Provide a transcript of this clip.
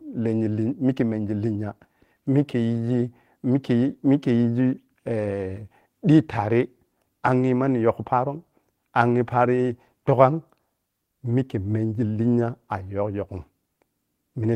mikhe yiji mikhe mengi linya mikhe yiji mikhe yiji ehh ɓi tare angye mani yokhu parom, angye parei tughan mikhe mengi linya a yog-yonghun minate